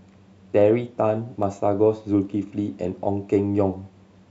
Terry Tan Masagos Zulkifli and Ong Keng Yong